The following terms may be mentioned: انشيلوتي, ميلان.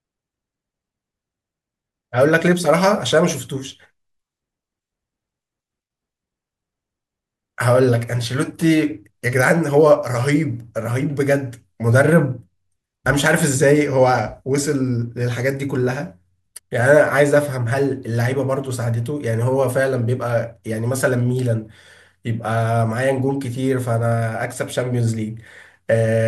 هقول لك ليه بصراحة عشان أنا ما شفتوش هقول لك انشيلوتي يا جدعان هو رهيب رهيب بجد مدرب انا مش عارف ازاي هو وصل للحاجات دي كلها يعني انا عايز افهم هل اللعيبه برضه ساعدته يعني هو فعلا بيبقى يعني مثلا ميلان يبقى معايا نجوم كتير فانا اكسب شامبيونز ليج